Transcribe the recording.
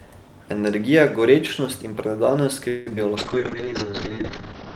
Energija, gorečnost in predanost, ki bi jo lahko imeli za zgled.